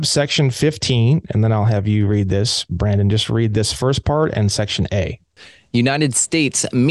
subsection 15, and then I'll have you read this. Brandon, just read this first part and section A. United States